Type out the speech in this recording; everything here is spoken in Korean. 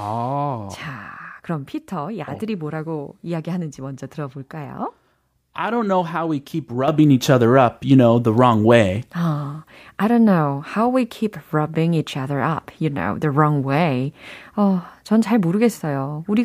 아. 자, 그럼 피터, 이 아들이 뭐라고 이야기하는지 먼저 들어볼까요? I don't know how we keep rubbing each other up, you know, the wrong way. 아, I don't know how we keep rubbing each other up, you know, the wrong way. 어, 전잘 모르겠어요.